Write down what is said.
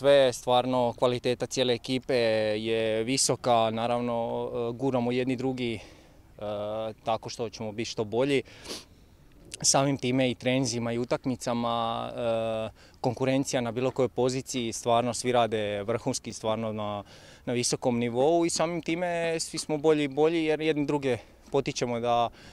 sve, stvarno kvaliteta cijele ekipe je visoka, naravno e, guramo jedni drugi E, tako što ćemo biti što bolji samim time i trenzima i utakmicama, e, konkurencija na bilo kojoj poziciji, stvarno svi rade vrhunski, stvarno na, visokom nivou i samim time svi smo bolji i bolji jer jedni druge potičemo da